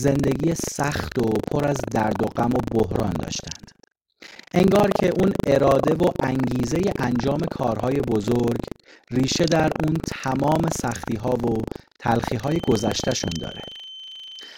زندگی سخت و پر از درد و غم و بحران داشتند. انگار که اون اراده و انگیزه انجام کارهای بزرگ ریشه در اون تمام سختی ها و تلخی های گذشتشون داره.